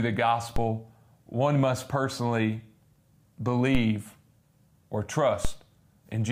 the gospel, one must personally believe or trust in